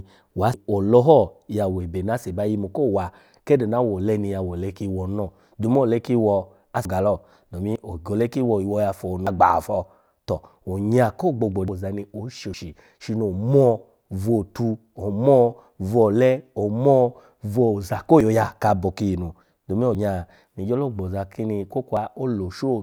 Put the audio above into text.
wase olono ya webe na ase ba yimu kowa kede na wole ni ya wole kiwo ni lo dumu ole kiwo ase koga lo, domin ole lo domin ogole kiwo iwo ya fo-nu, ga-fo, to onya ko gbogbo owoza ni oshoshi shino omo vo out, omo vo ole, omo vo oza ko yoya kabo kiyinu domin ogyolo gbonya ni gyolo gboza kini kwokwa oloshu out